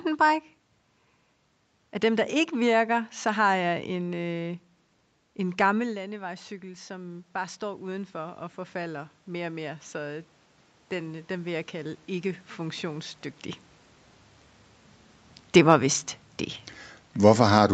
mountainbike. Af dem, der ikke virker, så har jeg en, øh, en gammel landevejscykel, som bare står udenfor og forfalder mere og mere. Så den, den vil jeg kalde ikke funktionsdygtig. Det var vist det. Hvorfor har